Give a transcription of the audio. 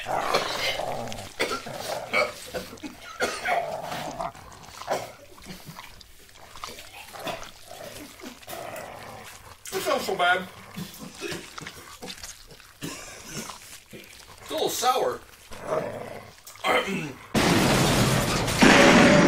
It's not so bad little sour.